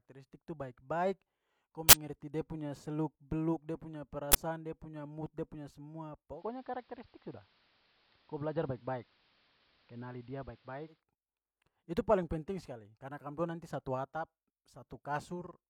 karakteristik tu baik-baik, ko mengerti de punya seluk beluk, de punya perasaan, de punya mood, de punya semua, pokoknya karakteristik sudah. Kok belajar baik-baik. Kenali dia baik-baik. Itu paling penting sekali, karena kamdua nanti satu atap, satu kasur,